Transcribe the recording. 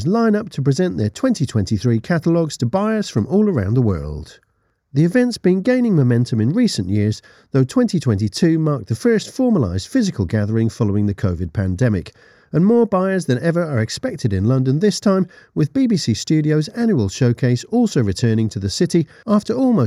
line up to present their 2023 catalogues to buyers from all around the world. The event's been gaining momentum in recent years, though 2022 marked the first formalised physical gathering following the COVID pandemic, and more buyers than ever are expected in London this time, with BBC Studios' annual showcase also returning to the city after almost